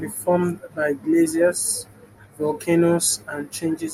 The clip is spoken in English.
be formed by glaciers, volcanoes, and changes